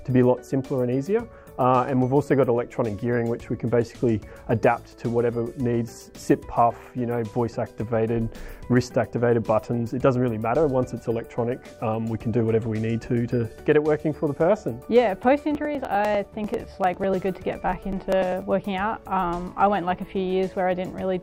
to be a lot simpler and easier. Uh, and we've also got electronic gearing, which we can basically adapt to whatever needs sip puff, you know, voice activated, wrist activated buttons. It doesn't really matter. Once it's electronic, um, we can do whatever we need to to get it working for the person. Yeah, post injuries, I think it's like really good to get back into working out. Um, I went like a few years where I didn't really